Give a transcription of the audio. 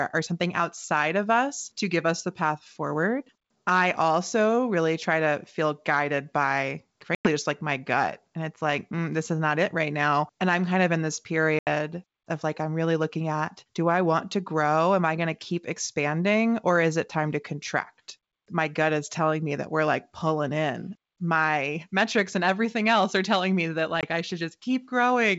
or, or something outside of us to give us the path forward. I also really try to feel guided by frankly just like my gut. And it's like, mm, this is not it right now. And I'm kind of in this period of like, I'm really looking at do I want to grow? Am I going to keep expanding or is it time to contract? My gut is telling me that we're like pulling in. My metrics and everything else are telling me that like I should just keep growing.